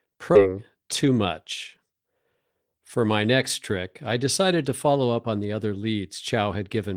Protesting Too Much. For my next trick, I decided to follow up on the other leads Chow had given